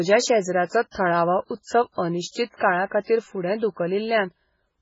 म्हज्या शेजराचो थळावो उत्सव अनिश्चित काळाखातीर फुडें धुकलिल्ल्यान